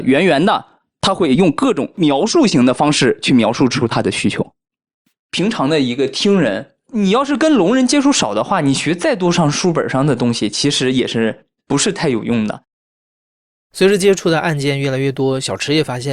圆圆的”。他会用各种描述型的方式去描述出他的需求。平常的一个听人，你要是跟聋人接触少的话，你学再多上书本上的东西，其实也是不是太有用的。随着接触的案件越来越多，小池也发现，